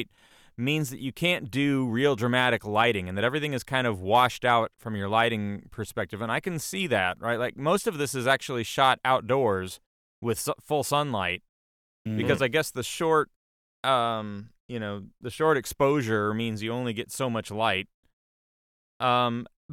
means that you can't do real dramatic lighting and that everything is kind of washed out from your lighting perspective and i can see that right like most of this is actually shot outdoors with su- full sunlight mm-hmm. because i guess the short um you know the short exposure means you only get so much light um